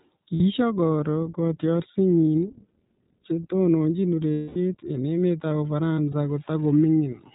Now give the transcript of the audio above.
Kishokoro kotiorsetnyi che tononjin ureriet eng emetab Ufaransa kotakoming'in.